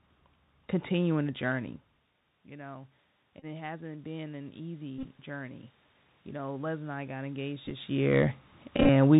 continuing the journey, you know, and it hasn't been an easy journey. You know, Les and I got engaged this year, and we've